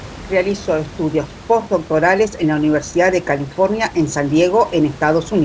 Realizó estudios posdoctorales en la Universidad de California en San Diego en Estados